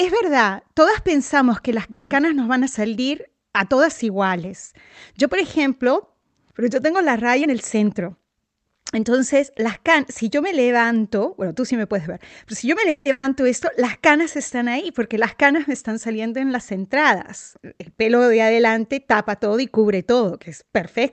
verdad, todas pensamos que las canas nos van a salir a todas iguales. Yo, por ejemplo, pero yo tengo la raya en el centro. Entonces, las canas, si yo me levanto, bueno, tú sí me puedes ver, pero si yo me levanto esto, las canas están ahí, porque las canas me están saliendo en las entradas. El pelo de adelante tapa todo y cubre todo, que es perfecto.